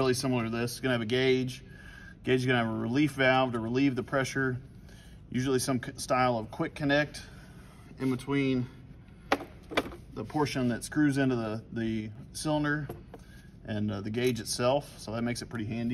similar to this. It's gonna have a gauge. Gauge is gonna have a relief valve to relieve the pressure. Usually some style of quick connect in between the portion that screws into the, the cylinder and uh, the gauge itself. So that makes it pretty handy.